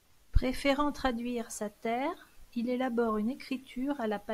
Préférant traduire sa terre, il élabore une écriture à la